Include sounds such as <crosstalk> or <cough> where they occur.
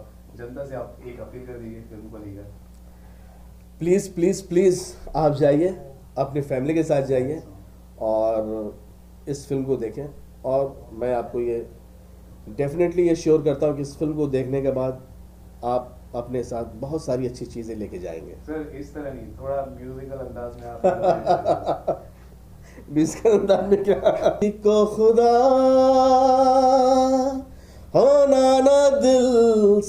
uh, जनता से आप एक अपील कर दीजिए फिल्म को लेकर प्लीज़ प्लीज़ प्लीज़ आप जाइए अपनी फैमिली के साथ जाइए और इस फिल्म को देखें और मैं आपको ये डेफिनेटली ये श्योर करता हूँ कि इस फिल्म को देखने के बाद आप अपने साथ बहुत सारी अच्छी चीज़ें लेके जाएंगे <laughs> सर इस तरह नहीं थोड़ा म्यूजिकल अंदाज में आप म्यूजिकल <laughs> अंदाज में क्या को खुदा हो ना दिल